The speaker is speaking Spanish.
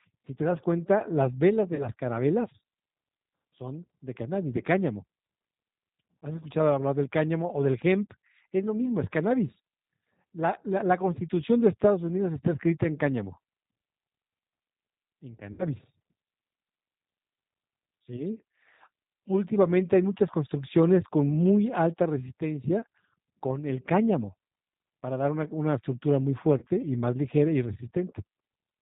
si te das cuenta, las velas de las carabelas son de cannabis, de cáñamo. ¿Has escuchado hablar del cáñamo o del hemp? Es lo mismo, es cannabis. La, la, la Constitución de Estados Unidos está escrita en cáñamo, en cannabis. ¿sí? últimamente hay muchas construcciones con muy alta resistencia con el cáñamo para dar una, una estructura muy fuerte y más ligera y resistente.